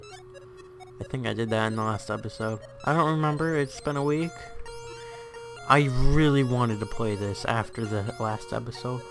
I think I did that in the last episode. I don't remember, it's been a week. I really wanted to play this after the last episode.